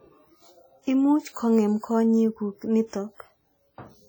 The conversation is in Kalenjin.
Imuch kong'em konyek kuk nitok.